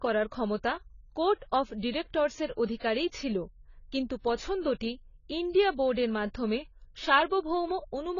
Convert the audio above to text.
করার ক্ষমতা court of ডিরেক্টর্সের অধিকারেই ছিল, কিন্তু পছন্দটি ইন্ডিয়া বোর্ডের মাধ্যমে সার্বভৌম অনুমোদন